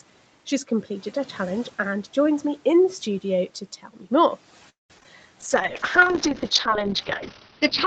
She's completed her challenge and joins me in the studio to tell me more. So, how did the challenge go? The challenge